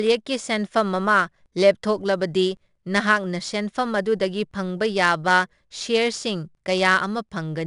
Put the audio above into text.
ꯁꯦꯜꯌꯦꯛꯀꯤ ꯁꯦꯟꯐꯝ ꯑꯃ ꯂꯦꯞꯊꯣꯛꯂꯕꯗꯤ ꯅꯍꯥꯛꯅ ꯁꯦꯟꯐꯝ ꯑꯗꯨꯗꯒꯤ ꯐꯪꯕ ꯌꯥꯕ ꯁ꯭ꯌꯔꯁꯤꯡ ꯀꯌꯥ ꯑꯃ ꯐꯪꯒꯅꯤ꯫